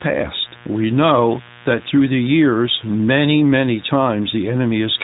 past? We know that through the years, many, many times the enemy has